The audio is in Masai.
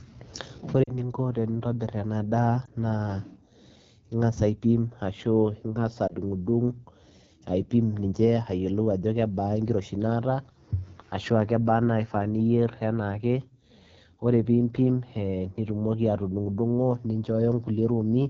Ore eninko tenintobir ena daa naa ing'asa aipim ashu ing'asa adung'dung' aipim ninche ayiolou ajo kebaa enkiroshi naata ashu aa kebaa naifaa niyer enaake. Ore piimpim ee nitumoki atudng'dung'o ninchooyo nkulie roomi